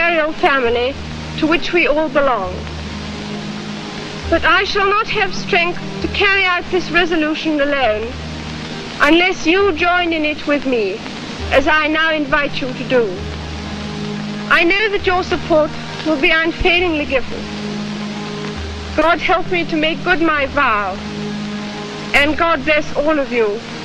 family to which we all belong. But I shall not have strength to carry out this resolution alone unless you join in it with me, as I now invite you to do. I know that your support will be unfailingly given. God help me to make good my vow, and God bless all of you